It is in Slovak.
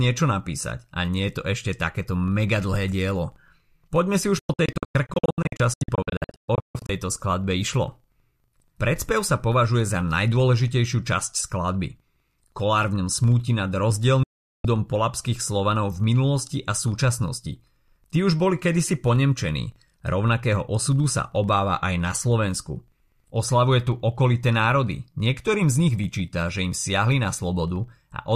niečo napísať. A nie je to ešte takéto mega dlhé dielo. Poďme si už po tejto krkolomnej časti povedať, o čo v tejto skladbe išlo. Predspev sa považuje za najdôležitejšiu časť skladby. Kolár v ňom smúti nad rozdielnym osudom polapských Slovanov v minulosti a súčasnosti. Tí už boli kedysi ponemčení, rovnakého osudu sa obáva aj na Slovensku – Oslavuje tu okolité národy, niektorým z nich vyčíta, že im siahli na slobodu a